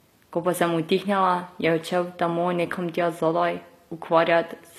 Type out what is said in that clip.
Ko pa sem utihnila, je odšel v temo nekam tja zadaj, ukvarjat